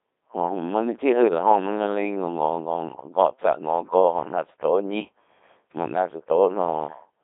Joh muo nain chí jaíh la oh muo naí laig ngo-ngo kó tsá ngo có óh náh tsá tó ñih jóh náh tsá tó noh